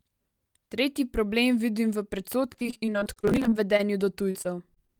Tretji problem vidim v predsodkih in odklonilnem vedenju do tujcev.